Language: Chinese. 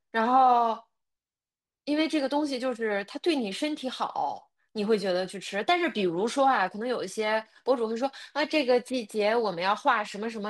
然后，因为这个东西就是它对你身体好，你会觉得去吃。但是，比如说啊，可能有一些博主会说啊，这个季节我们要画什么什么